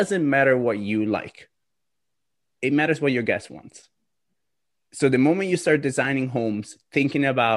doesn't matter what you like it matters what your guest wants so the moment you start designing homes thinking about